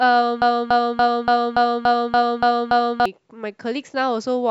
um my colleagues now also